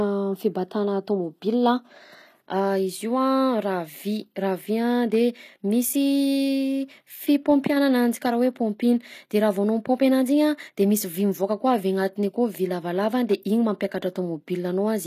am'fa- fibatana tômôbila a: izy io a raha vy, raha vy a de misy fipaompiana ananjy karaha hoe paompina; de raha vao anao mipaompy ananjy igny a de misy vy mivoaka koa avy agnatiny akao vy lavalava de igny mampiakatra tômôbilanao